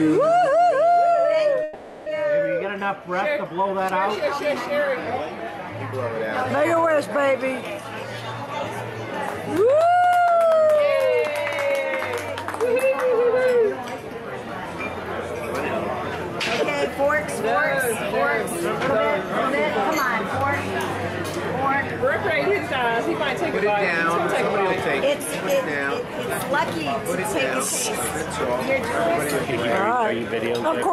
you. Have you get enough breath to blow that out? Make a wish, baby. Okay, forks, forks, forks reparate his time. He might take Put it bite. down. Take Somebody will take it. It's, it, it, it's lucky Put to it take down. a case. That's all. You're doing Are you, videotaping? Of